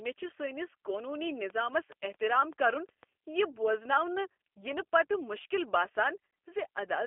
مےٚ چھُ سٲنِس قونوٗنی نظامس احترام کرُن یہِ بوزناونہٕ یِنہٕ پتہٕ مُشکل باسان زِ